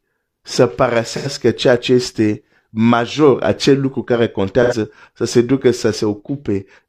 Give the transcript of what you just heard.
să parasească ceea ce este major, acel lucru care contează, să se ducă să se ocupe